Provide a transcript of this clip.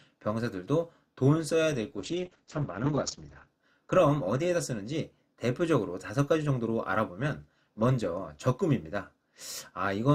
병사들도 돈 써야 될 곳이 참 많은 것 같습니다. 그럼 어디에다 쓰는지 대표적으로 다섯 가지 정도로 알아보면 먼저 적금입니다. 아, 이건